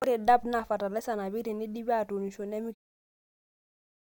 ore DAP naa fatalaisa napiki teneidipi aatuunisho, nepiki etoito.